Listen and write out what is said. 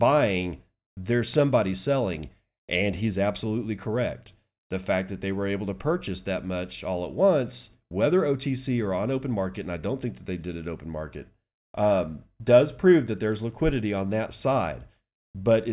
buying, there's somebody selling, and he's absolutely correct. The fact that they were able to purchase that much all at once, whether OTC or on open market, and I don't think that they did it open market, um, does prove that there's liquidity on that side. But